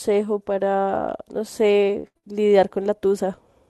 consejo para, no sé, lidiar con la tusa.